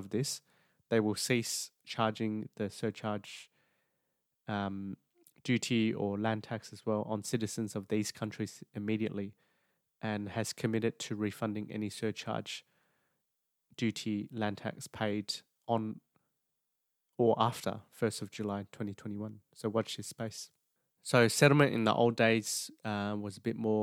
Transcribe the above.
of this, they will cease charging the surcharge um, duty or land tax as well on citizens of these countries immediately and has committed to refunding any surcharge duty land tax paid on or after 1st of July 2021. So watch this space. So settlement in the old days uh, was a bit more